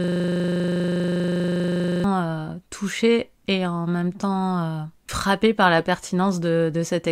temps touché et en même temps frappé par la pertinence de, de cet